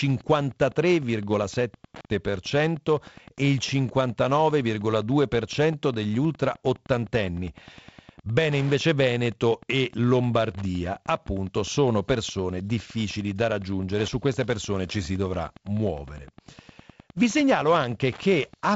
53,7% e il 59,2% degli ultra ottantenni. Bene invece Veneto e Lombardia, appunto, sono persone difficili da raggiungere, su queste persone ci si dovrà muovere. Vi segnalo anche che a